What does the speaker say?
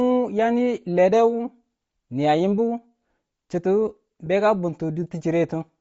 kung yani ledewu ni a yimbu chite be ka bunti durchiretu